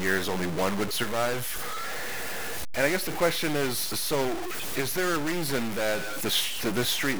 years only one would survive. And I guess the question is: so, is there a reason that this this street